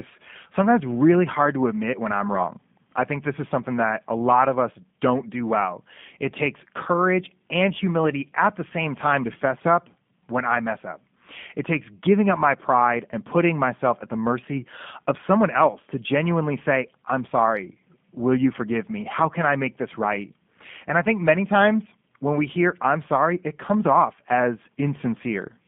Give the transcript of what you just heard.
It's sometimes really hard to admit when I'm wrong. I think this is something that a lot of us don't do well. It takes courage and humility at the same time to fess up when I mess up. It takes giving up my pride and putting myself at the mercy of someone else to genuinely say, I'm sorry. Will you forgive me? How can I make this right? And I think many times when we hear, I'm sorry, it comes off as insincere.